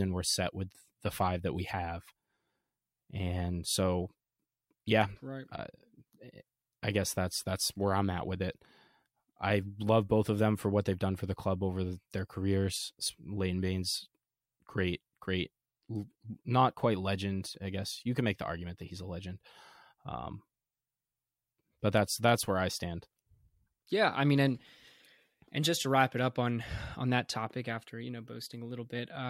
we're set with the five that we have, and so yeah, right. Uh, eh, I guess that's that's where I'm at with it. I love both of them for what they've done for the club over the, their careers. Leighton Baines, great, great, not quite legend. I guess you can make the argument that he's a legend, um, but that's that's where I stand. Yeah, I mean, and and just to wrap it up on on that topic, after you know boasting a little bit, uh,